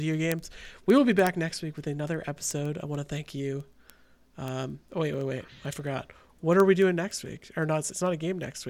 video games. We will be back next week with another episode. I want to thank you. Um, oh wait, wait, wait! I forgot. What are we doing next week? Or not? It's not a game next